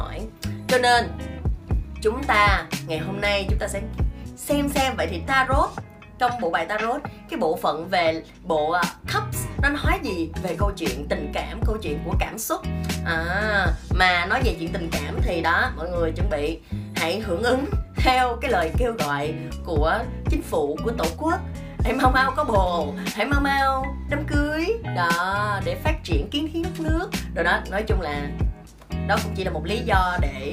mỏi cho nên chúng ta ngày hôm nay chúng ta sẽ xem xem vậy thì tarot trong bộ bài tarot cái bộ phận về bộ à, cups nó nói gì về câu chuyện tình cảm câu chuyện của cảm xúc à, mà nói về chuyện tình cảm thì đó mọi người chuẩn bị hãy hưởng ứng theo cái lời kêu gọi của chính phủ của tổ quốc hãy mau mau có bồ hãy mau mau đám cưới đó để phát triển kiến thiết đất nước rồi đó nói chung là đó cũng chỉ là một lý do để